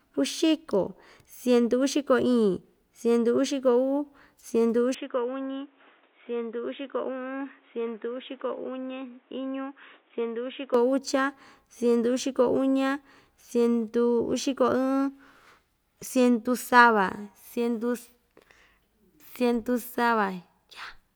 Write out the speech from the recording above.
uxiko, cientu uxiko iin, cientu uxiko uu, cientu uxiko uñi, cientu uxiko uꞌun, cientu uxiko uñe, iñu, cientu uxiko ucha, cientu uxiko uña, cientu uxiko ɨɨn, cientu sava, cientu, cientu sava yaa.